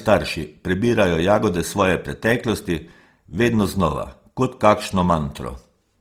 starši prebirajo jagode svoje preteklosti, vedno znova, kot kakšno mantro.